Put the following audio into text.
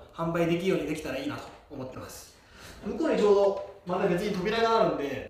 販売できるようにできたらいいなと思ってます。向こうにちょうど、また別に扉があるんで、